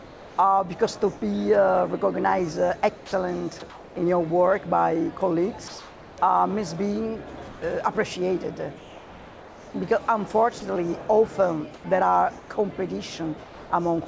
uh, because to be uh, recognized uh, excellent in your work by colleagues uh, means being Eh, appreciated. Eh. Because unfortunately, often there are competition among